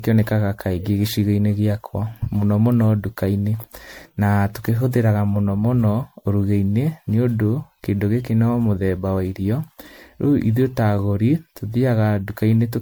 nĩkĩonekaga kaingĩ gĩcigo-inĩ giakwa, mũno mũno ndũka-inĩ. Na tũkĩhũtharaga mũno mũno ũrugi-inĩ nĩundũ kĩndũ gĩkĩ no mũthemba wa irio. Rĩu ithuĩ ta agũri tuthiaga ndũka-inĩ